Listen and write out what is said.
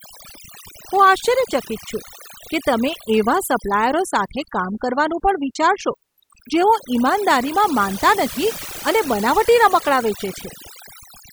હું આશ્ચર્યચકિત છું કે તમે એવા સપ્લાયરો સાથે કામ કરવાનું પણ વિચારશો, જેઓ ઇમાનદારીમાં માનતા નથી અને બનાવટી રમકડાં વેચે છે.